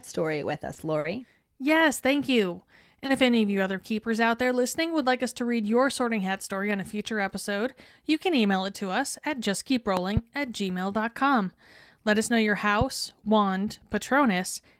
story with us, Lori. Yes, thank you. And if any of you other keepers out there listening would like us to read your sorting hat story on a future episode, you can email it to us at justkeeprolling at gmail.com. Let us know your house, wand, patronus,